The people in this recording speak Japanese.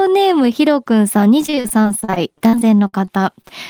ネームひろくんさん23歳男性の方